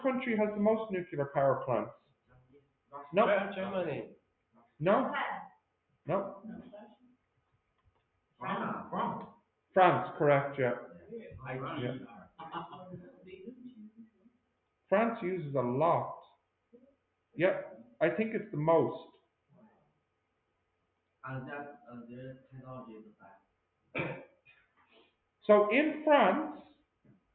country has the most nuclear power plants? No. Nope. Germany. No. No. France. France, correct, yeah. yeah. France uses a lot. Yeah, I think it's the most. And that, and technology is the best. So in France,